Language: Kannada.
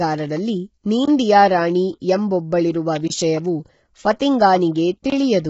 ಕೆಲಸಗಾರರಲ್ಲಿ ನೀಂದಿಯಾರಾಣಿ ಎಂಬೊಬ್ಬಳಿರುವ ವಿಷಯವು ಫತಿಂಗಾನಿಗೇ ತಿಳಿಯದು